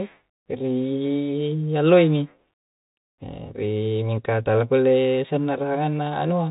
mi, ri alloi mi. Ri mingka talakulle sanna rahanganna anua,